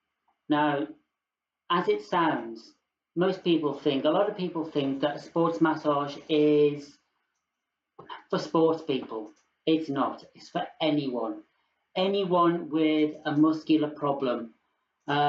Now, as it sounds, most people think, a lot of people think that sports massage is for sports people. It's not. It's for anyone. Anyone with a muscular problem.